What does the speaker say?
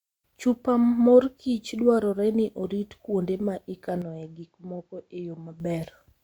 Chupa morkich dwarore ni orit kuonde ma ikanoe gik moko e yo maber.